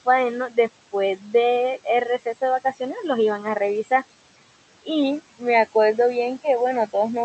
cuadernos después del receso de vacaciones los iban a revisar. Y me acuerdo bien que, bueno, todos nos